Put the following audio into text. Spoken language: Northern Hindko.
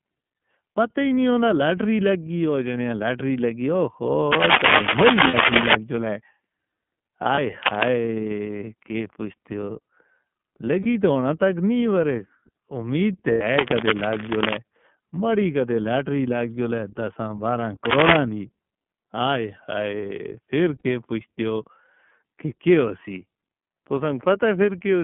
پتا ہی نہیں ہونا؟ لاتری لگی ہو جانے ہیں! لاتری لگی ہو، کبھی مری لاتری لگ جولا ہے؟ آئے ہائے، کی پوچھتے ہو؟ لگی تو ہونا تک نہیں ورے! امید تے ہے کبھی لگ جولا ہے۔ مری کبھی لاتری لگ جولا ہے! دساں باراں کروڑاں نہیں! آئے ہائے، پھر کی پوچھتے ہو کہ کیا ہو سی؟ تسنگ پتا ہے، پھر کیا ہو